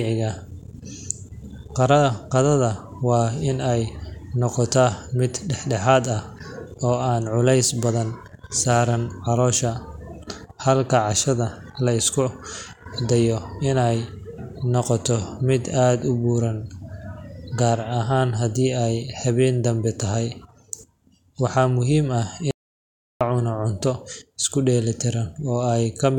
dabiiciga ah. Qadada waa in ay noqotaa mid dhexdhexaad ah oo aan culays badan saarin caloosha, halka cashada la isku dayo in aanay noqon mid aad u buuran, gaar ahaan haddii ay habeen dambe tahay. Waxaa muhiim ah la cuno cunto isku dheelitiran oo ay ka